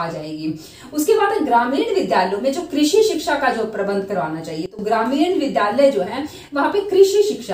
आ जाएगी उसके बाद ग्रामीण विद्यालयों में जो कृषि शिक्षा का जो प्रबंध करवाना चाहिए तो ग्रामीण विद्यालय जो है वहाँ पर कृषि शिक्षा